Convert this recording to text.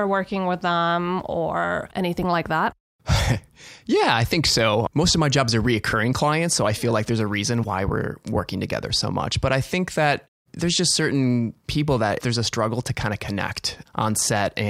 working with them or anything like that? yeah, I think so. Most of my jobs are reoccurring clients, so I feel like there's a reason why we're working together so much. But I think that there's just certain people that there's a struggle to kind of connect on set.